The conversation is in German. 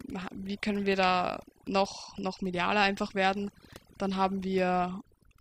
wie können wir da noch, noch medialer einfach werden. Dann haben wir